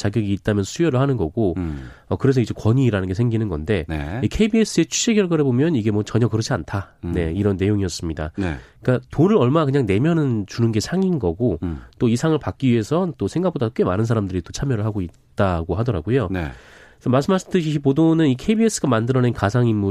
자격이 있다면 수여를 하는 거고 음. 어, 그래서 이제 권위라는 게 생기는 건데 네. 이 KBS의 취재 결과를 보면 이게 뭐 전혀 그렇지 않다. 네, 음. 네, 이런 내용이었습니다. 네. 그러니까 돈을 얼마 그냥 내면은 주는 게 상인 거고 음. 또이 상을 받기 위해선 또 생각보다 꽤 많은 사람들이 또 참여를 하고 있다고 하더라고요. 네. 그래서 말씀하셨듯이 보도는 이 KBS가 만들어낸 가상 인물이